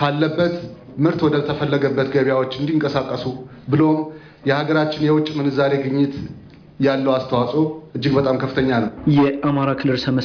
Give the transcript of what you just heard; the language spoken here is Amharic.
ካለበት ምርት ወደ ተፈለገበት ገበያዎች እንዲንቀሳቀሱ ብሎም የሀገራችን የውጭ ምንዛሬ ግኝት ያለው አስተዋጽኦ እጅግ በጣም ከፍተኛ ነው። የአማራ ክልል ርዕሰ